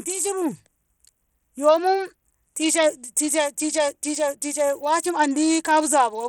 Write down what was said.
tishi bu yomu tishe tishe tishe tishe tishe washim andi kafi zabuwa